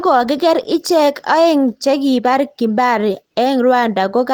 Chekokiger icheng aeg che kipar kimbari eng Rwanda ko